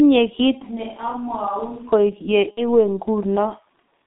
kiit ne amwaun koi ye iwe nguno